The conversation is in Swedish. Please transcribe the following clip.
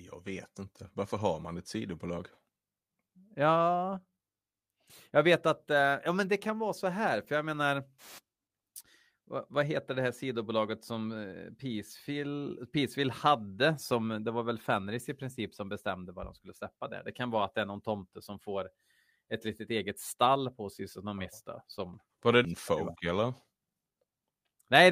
Jag vet inte. Varför har man ett sidobolag? Ja, jag vet att eh, ja, men det kan vara så här, för jag menar. Vad, heter det här sidobolaget som Peaceville, eh, Peaceville hade? Som, det var väl Fenris i princip som bestämde vad de skulle släppa där. Det kan vara att det är någon tomte som får ett litet eget stall på Sysonamista. Som... Var det Moonfolk eller? Nej,